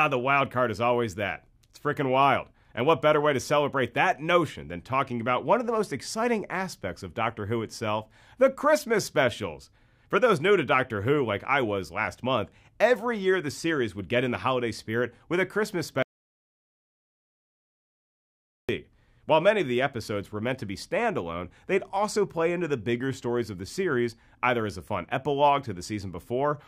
the wild card is always that. It's freaking wild. And what better way to celebrate that notion than talking about one of the most exciting aspects of Doctor Who itself the Christmas specials? For those new to Doctor Who, like I was last month, every year the series would get in the holiday spirit with a Christmas special While many of the episodes were meant to be standalone, they'd also play into the bigger stories of the series, either as a fun epilogue to the season before,